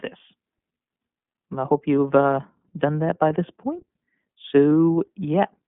this. I hope you've uh, done that by this point. So, yeah.